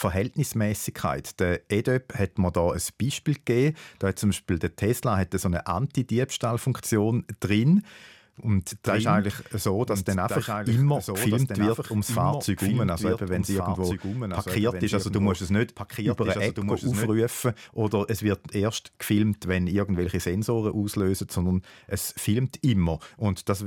Verhältnismäßigkeit. Der EDOP hat mir da ein Beispiel gegeben. Da hat zum Beispiel der Tesla hat so eine Anti-Diebstahl-Funktion drin. Und da ist eigentlich so, dass dann einfach immer gefilmt wird ums Fahrzeug herum. Also eben, wenn es irgendwo parkiert ist. Also du musst es nicht über eine App aufrufen oder es wird erst gefilmt, wenn irgendwelche Sensoren auslösen, sondern es filmt immer. Und das